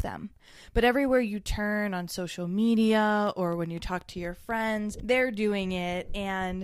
them. But everywhere you turn on social media or when you talk to your friends, they're doing it and